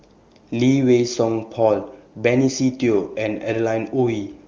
Lee Wei Song Paul Benny Se Teo and Adeline Ooi